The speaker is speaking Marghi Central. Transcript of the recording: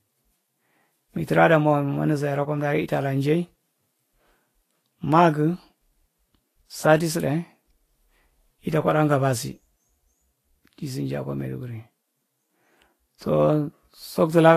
mitraa dambuwa mimwadni ziyaara kwamdu arrae ittaa laa- njae maagu, ssaati suɗɗa itta kwaddaa ngabbaa si kisin jaakwa maduguri. Too soctu lakka